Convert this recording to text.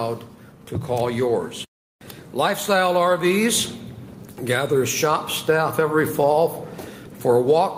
to call yours? Lifestyle RVs gathers shop staff every fall for walk-through